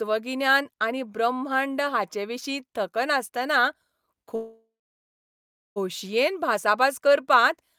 तत्वगिन्यान आनी ब्रह्मांड हांचेविशीं थकनासतना खोशयेन भासाभास करपांत